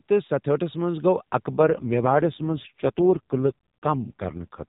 تہٕ ستہأٹھس منٛز گوٚو اکبر میواڑس منٛز چتور قٕعلہٕ کم کرنہٕ خٲطرٕ۔